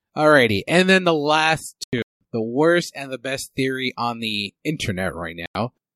Alrighty, and then the last the worst and the best theory on the internet right now.